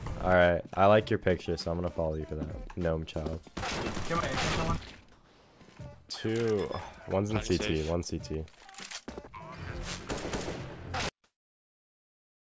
All right, I like your picture, so I'm gonna follow you for that. Gnome child. Come on, come on. Two. One's in CT. Safe. One CT.